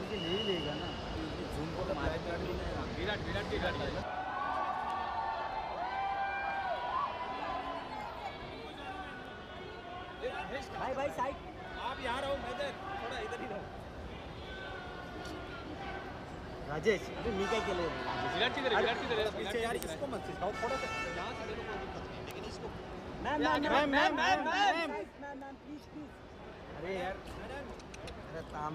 करके ले ही लेगा ना जूम को तो मारे तो विराट विराट की गाड़ी है भाई भाई साइड आप यहाँ रहो मैं थोड़ा इधर ही रहो राजेश अभी नीचे के लिए विराट किधर है पीछे यार इसको मत थोड़ा सा से देखो कोई दिक्कत नहीं लेकिन इसको ma'am ma'am ma'am ma'am ma'am ma'am please please अरे यार अरे तांबे